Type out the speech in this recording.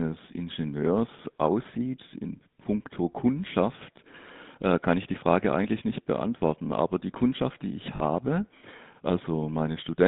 eines Ingenieurs aussieht in puncto Kundschaft, äh, kann ich die Frage eigentlich nicht beantworten. Aber die Kundschaft, die ich habe, also meine